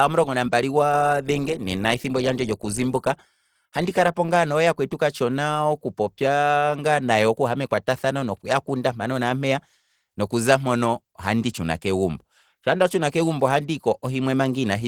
omulongo nambali gwa dhenge, ethimbo lyandje lyoku zimbuka, ohandi kalapo ngaa nooyakwetu katshona okupopya ngaa nayo kuya mekwatathano okuya kunda mpeya nampeya nokuza mpano ohandi tshuna kegumbo, sha ndatshuna kegumbo, ohandi hiko manga ohimwe ina hi